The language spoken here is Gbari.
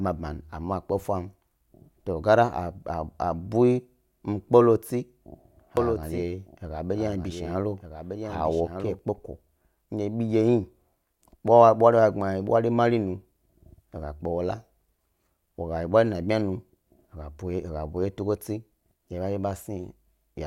ma bma wu kpe fam tu gara a a ɓu mkpe lo tsi aga gnaɗye aɓedye bi shnanɗye hne lo a wok e kpe kondye bi ndye hni bwari wa gni lo yna yi bwari mari nu aga kpe wola gayi bwari labniyinu he gab u he ɗye tugo tsi dye he bazhi he sni